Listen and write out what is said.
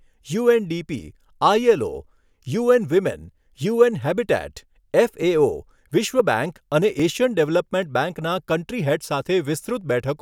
UNDP, ILO, UN women, UN Habitat, FAO, વિશ્વ bank અને Asian development બેંકના country head સાથે વિસ્તૃત બેઠકો